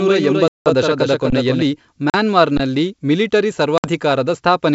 ಒಂಬೈನೂರ ಎಂಬತ್ತರ ದಶಕದ ಕೊನೆಯಲ್ಲಿ ಮ್ಯಾನ್ಮಾರ್ನಲ್ಲಿ ಮಿಲಿಟರಿ ಸರ್ವಾಧಿಕಾರದ